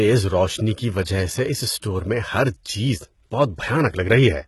تیز روشنی کی وجہ سے اس اسٹور میں ہر چیز بہت بھیانک لگ رہی ہے۔